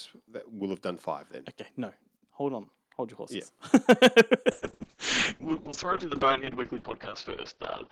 that we'll have done five then. Okay. No, hold on. Hold your horses. Yeah. we'll, we'll, throw to the Bonehead Weekly podcast first. Uh,